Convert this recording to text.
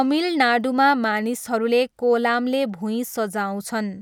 तमिलनाडुमा मानिसहरूले कोलामले भुइँ सजाउँछन्।